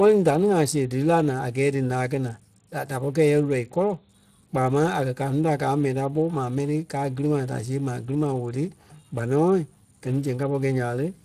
kɔliŋ da ni ŋai siɣe dí lí la naa a gɛɛ dí ǹaa kɛ́ naa da- da pɔri kɛ̂i yɛ lɔii kɔ́lɔ kpaa máŋ a kɛ̀ ka núu da kaa mɛni ta ɓó ma mɛni ti kaa gili ma da siɣe ma gili ma woo ti kpanaŋɔɔ. Gɛ ni zɛŋ ka pɔri gɛ̂i nya ɓa le